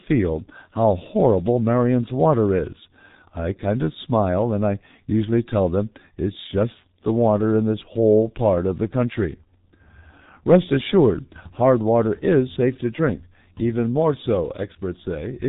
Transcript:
field how horrible Marion's water is. I kind of smile and I usually tell them it's just the water in this whole part of the country. Rest assured, hard water is safe to drink. Even more so, experts say, it